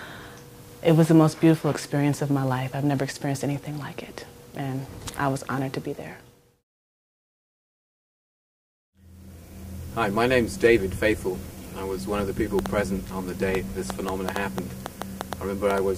it was the most beautiful experience of my life. I've never experienced anything like it, and I was honored to be there. Hi, my name's David Faithful. I was one of the people present on the day this phenomena happened. I remember I